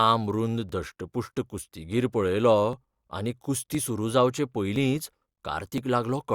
लांबरुंद धष्टपुष्ट कुस्तीगीर पळयलो आनी कुस्ती सुरू जावचे पयलींच कार्तिक लागलो